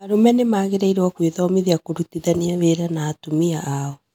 Arũme nĩmagĩrĩirwo gwĩthomithia kũrutithania wĩra na atumia ao